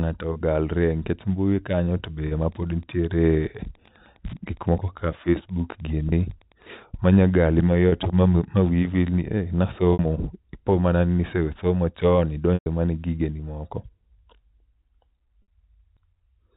ng'ato ogalre nikech mbui kanyo to be mapod nitiere gik moko ka facebook gieni manyalo gali mayot mawiyi wil ni eh ne asomo. Ipo mana ni iseweyo somo chon idonjo mana e gigeni moko.